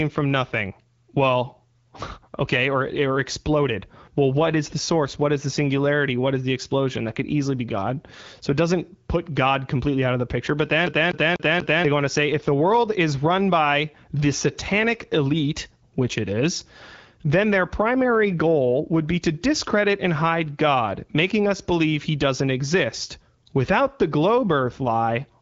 from nothing. Well, okay, or, or exploded. Well, what is the source? What is the singularity? What is the explosion? That could easily be God. So it doesn't put God completely out of the picture. But then they go on to say if the world is run by the satanic elite, which it is, then their primary goal would be to discredit and hide God, making us believe he doesn't exist. Without the globe earth lie,